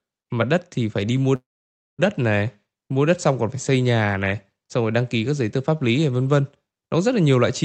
mặt đất thì phải đi mua đất này mua đất xong còn phải xây nhà này xong rồi đăng ký các giấy tờ pháp lý vân vân nó rất là nhiều loại chi